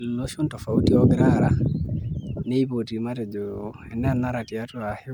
iloshon tofauti oogira aara nipoti matejo enaa enara tiatua ashu